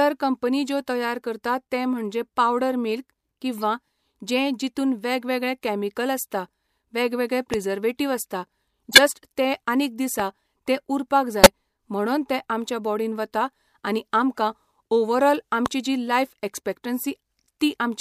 other company ज्यो तयार करता ते म्हणजे पावडर मिल्क किंवा जे जितुन वेगवेगळे कॅमिकल आसता वेगवेगळे प्रिजवेटिव आसता जस्ट ते आनीक दिसा ते उरपाक जाय म्हणोन ते आमच्या बोडिन वता आनी आमकां ओवरोल आमची जी लायफ एक्सपेक्टेन्सी ती आमची